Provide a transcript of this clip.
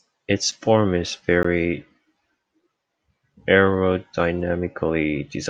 Its form is very aerodynamically